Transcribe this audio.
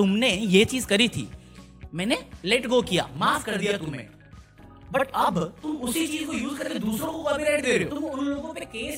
तुमने ये चीज़ करी थी मैंने लेट गो किया माफ़ कर दिया तुम्हें बट अब तुम उसी चीज को यूज करके दूसरों को कॉपीराइट दे रहे हो तुम उन लोगों पे केस